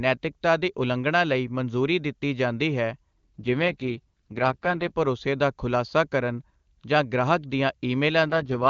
ਨੈਤਿਕਤਾ ਦੀ ਉਲੰਘਣਾ ਲਈ ਮਨਜ਼ੂਰੀ ਦਿੱਤੀ ਜਾਂਦੀ ਹੈ ਜਿਵੇਂ ਕਿ ਗ੍ਰਾਹਕਾਂ ਦੇ ਭਰੋਸੇ ਦਾ ਖੁਲਾਸਾ ਕਰਨ ਜਾਂ ਗ੍ਰਾਹਕ ਦੀਆਂ ਈਮੇਲਾਂ ਦਾ